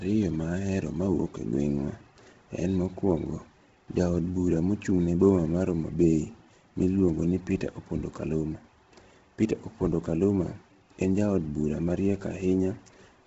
ariyo mahero mawuok e gweng'wa en mokwongo ja od bura mochung' ne boma mar Homa Bay miluongo ni Peter Opondo Kaluma. Peter Opondo Kaluma en ja od bura mariek ahinya